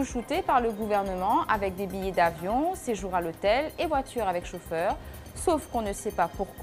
chouchouté par le gouvernement avec des billets d'avion, séjour à l'hôtel et voiture avec chauffeur, sauf qu'on ne sait pas pourquoi.